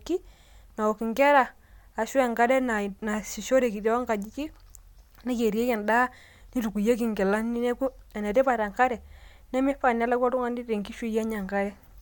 nayierishore, neoki, nitukuyieki nkera. neeku ene tipat enkare. naa meishaa nelau oltung'ani te nkishui enye enkare.